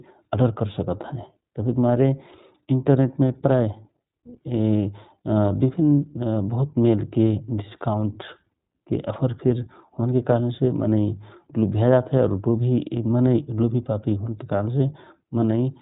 अडर कर सकत हए । तबहिक मारे इन्टरनेटमे प्राय विभिन्न बहुत मेलकि डिस्काउन्ट अफरके होनके कारण मनै लुभ्या जात हए और लोभि पापि होनके कारणासे मनै